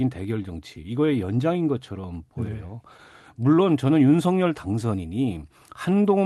대결 정치 이거의 연장인 것처럼 보여요. 네. 물론 저는 윤석열 당선인이 한동훈